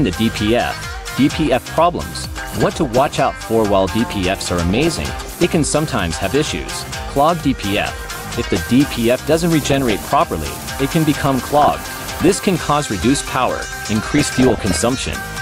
the DPF. DPF problems. What to watch out for while DPFs are amazing, they can sometimes have issues. Clogged DPF. If the DPF doesn't regenerate properly, it can become clogged. This can cause reduced power, increased fuel consumption,